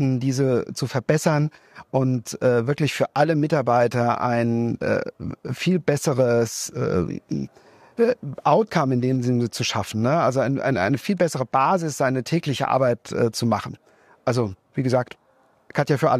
diese zu verbessern und äh, wirklich für alle Mitarbeiter ein äh, viel besseres Outcome in dem Sinne zu schaffen. Ne? Also ein, ein, eine viel bessere Basis, seine tägliche Arbeit zu machen. Also, wie gesagt, Katja für alle.